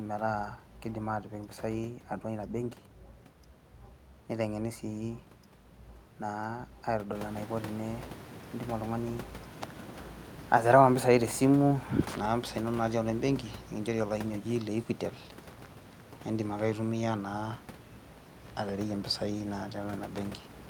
metaa kidim atipik impisai atua ina benki niteng'eni sii naa aitodol enaiko tene indim oltung'ani aterewa impisai tesimu naa impisai inonok natii atua embenki nikinchori olaini oji le equitel naindim ake aitumia naa atereyie impisai naa tiatua ina benki.